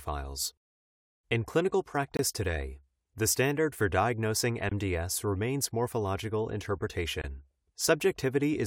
profiles. In clinical practice today, the standard for diagnosing MDS remains morphological interpretation. Subjectivity is